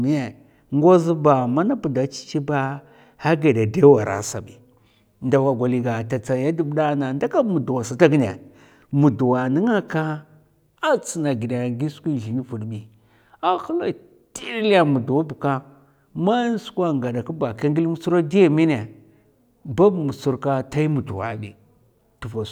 mè? Ngoz ba mana pda tèt ba a gada dè wara sabi ndawa gwaliga ta tsaya dabb da nda kan muduwa sata ghinè muduwa nènga ka, a tsna ghida ghi skwi zlin vadbi a hla tèlèlè a muduwa bka ma skwa gadak ba kagi motsor a diya mènè, bab motsor ka tai muduwa bai tva